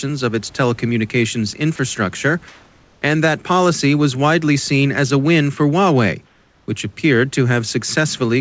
of its telecommunications infrastructure and that policy was widely seen as a win for Huawei, which appeared to have successfully